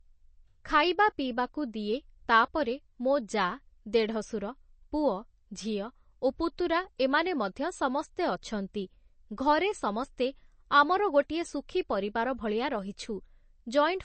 ଖାଇବା ପିଇବାକୁ ଦିଏ ତାପରେ ମୋ' ଯାଆ, ଦେଢ଼ସୁର, ପୁଅ, ଝିଅ ଓ ପୁତୁରା ଏମାନେ ମଧ୍ୟ ସମସ୍ତେ ଅଛନ୍ତି । ଘରେ ସମସ୍ତେ ଆମର ଗୋଟିଏ ସୁଖୀ ପରିବାର ଭଳିଆ ରହିଛୁ, ଜଏଣ୍ଟ୍‌